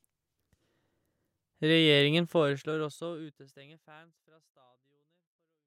Regjeringen foreslår også å utestenge fans fra stadioner for å